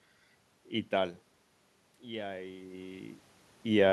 y tal. Y hay, y